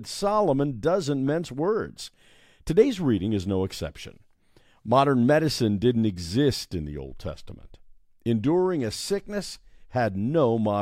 Solomon doesn't mince words. Today's reading is no exception. Modern medicine didn't exist in the Old Testament enduring a sickness had no modern